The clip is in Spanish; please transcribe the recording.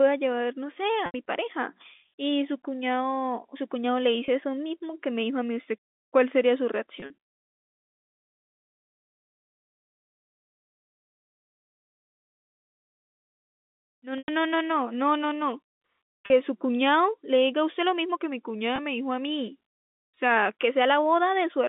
voy a llevar, no sé, a mi pareja? Y su cuñado, su cuñado le dice eso mismo que me dijo a mí, ¿usted cuál sería su reacción? No, no, no, no, no, no, no, no. que su cuñado le diga a usted lo mismo que mi cuñada me dijo a mí. O sea, que sea la boda de su